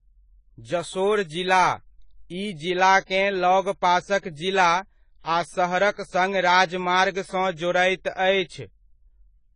जशोर जिला ई जिलाकेँ लगपासक जिला आ शहरक सङ्ग राजमार्गसँ जोड़ैत अछि।